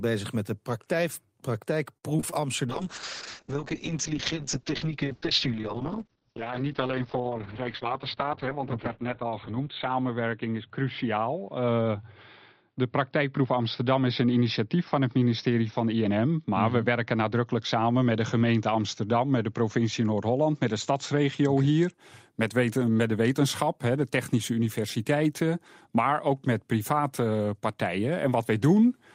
bezig met de praktijk praktijkproef Amsterdam. Welke intelligente technieken testen jullie allemaal? Ja, en niet alleen voor Rijkswaterstaat, hè, want het werd net al genoemd. Samenwerking is cruciaal. Eh, de praktijkproef Amsterdam is een initiatief van het ministerie van INM. Maar mhm. we werken nadrukkelijk samen met de gemeente Amsterdam, met de provincie Noord-Holland, met de stadsregio hier. Met, weten, met de wetenschap, hè, de technische universiteiten. Maar ook met private partijen. En wat wij doen